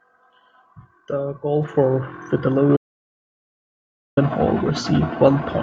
The golfer with the lowest hole receives one